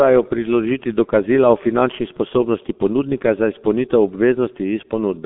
morajo priložiti dokazila o finančni sposobnosti ponudnika za izpolnitev obveznosti iz ponudbe.